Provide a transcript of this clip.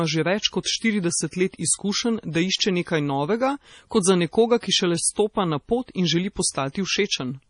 ima že več kot štirideset let izkušenj, da išče nekaj novega, kot za nekoga, ki šele stopa na pot in želi postati všečen?